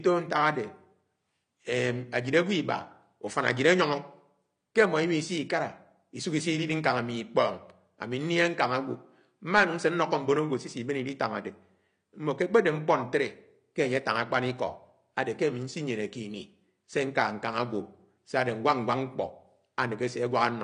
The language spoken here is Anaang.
ito ñtak ade ajid agwo iba ùfan ajid ányóngó ké emó iwihó isikárá asi ilili ñkáng ami ikpong ami ñliké ñkáng ágwó mma núng se ñlokó mbón agwo si-isibén ilitáng ade mmo ke kpédé mkpo nteli ké ánye atáng akpán iko ádé ke ami nsinyeñéké ini se ñke ñkang agwo sa-ade nwák ñwák ñkpo aneke asé añwak ano